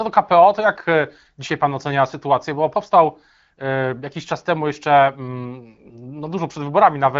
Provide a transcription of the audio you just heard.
do KPO, to jak e, dzisiaj Pan ocenia sytuację? Bo powstał e, jakiś czas temu jeszcze, mm, no dużo przed wyborami nawet,